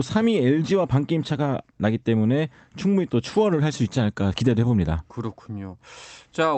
3위 LG와 반게임 차가 나기 때문에 충분히 또 추월을 할 수 있지 않을까 기대를 해봅니다. 그렇군요. 자,